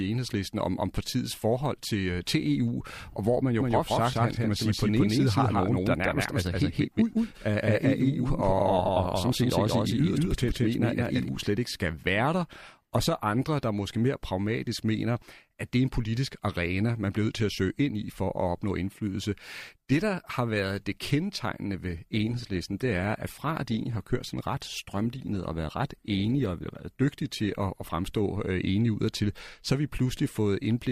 i enhedslisten om, om partiets forhold til, øh, til EU, og hvor man jo groft sagt, han skal man sige, på den ene side har nogen, der nærmest altså helt vil ud af, af EU, og, og, og sådan set også i yderste potens mener, at EU slet ikke skal være der, og så andre, der måske mere pragmatisk mener, at det er en politisk arena, man bliver nødt til at søge ind i for at opnå indflydelse. Det, der har været det kendetegnende ved enhedslisten, det er, at fra at de har kørt sådan ret strømlignet og været ret enige og været dygtige til at, fremstå øh, enige ud til, så har vi pludselig fået indblik